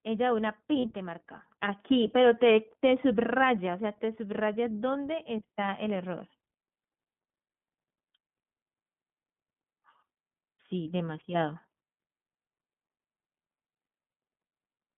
ella de una pin te marca aquí, pero te, te subraya, o sea, te subraya dónde está el error. Sí, demasiado.